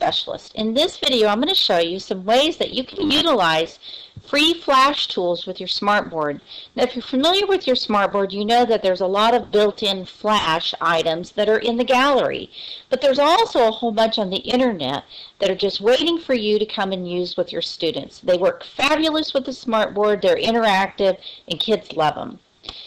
Specialist. In this video, I'm going to show you some ways that you can utilize free flash tools with your smartboard. Now, if you're familiar with your smartboard, you know that there's a lot of built-in flash items that are in the gallery. But there's also a whole bunch on the internet that are just waiting for you to come and use with your students. They work fabulous with the smartboard, they're interactive, and kids love them.